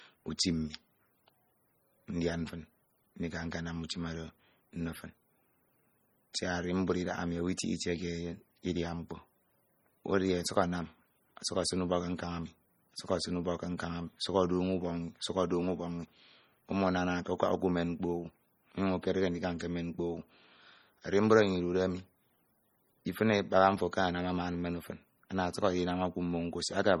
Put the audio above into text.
utim, ndian fiñ nditem nkanam utin oro nno fin siak arimbud idahaemi owu ituhe itie kied idia mkpo, udi ọsuk anam ọsuk esin ubọk ke nkañ emi ọsuk odoñi ubọk inni, ọsuk odoñ ubọk nni, umunanake, ukaha ukemen mkpo owu, unfuñ ukereke ndika nkemen mkpo owu. Arimbud emi nnyin idude mi ifin baba mfo akanam ama enim ono fin, ana ọsuk akanam okummo siak eke